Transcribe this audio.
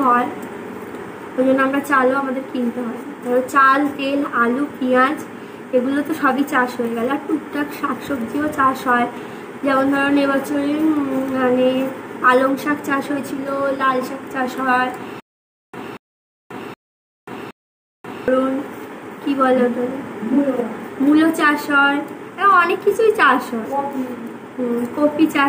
হয় ওই জন্য আমরা চালও আমাদের কিনতে হয় ধরো চাল তেল আলু পেঁয়াজ এগুলো তো সবই চাষ হয়ে গেল আর টুকটাক শাকসবজিও চাষ হয় যেমন ধরুন এবছরে মানে পালং শাক চাষ হয়েছিল লাল শাক চাষ হয় ধরুন কি বলো তো মূলো চাষ হয় হ্যাঁ, অনেক কিছুই চাষ হয় কপি চাষ